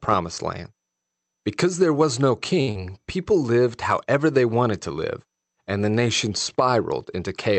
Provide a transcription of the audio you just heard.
Promised Land. Because there was no king, people lived however they wanted to live, and the nation spiraled into